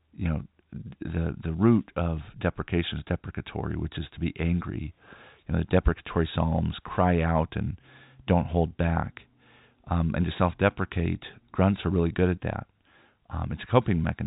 you know the the root of deprecation is deprecatory, which is to be angry you know, the deprecatory psalms cry out and don't hold back. Um, and to self deprecate, grunts are really good at that. Um, it's a coping